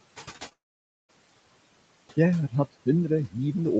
- Jeg har hatt 100 givende